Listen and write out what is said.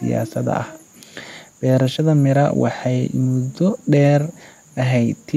siyaasadda ah. Beerashada miraa waxay muddo dheer ahayd